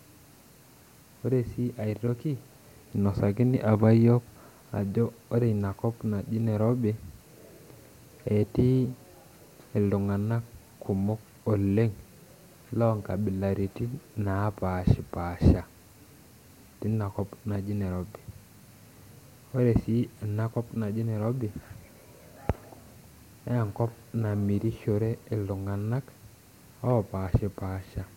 ore sii aetoki inosakini apa yiok ajo ore inakop naji nairobi etii iltung'anak kumok oleng lonkabilaritin napashipasha tinakop naji nairobi ore sii enakop naji nairobi nenkop namirishore iltung'anak opashipasha.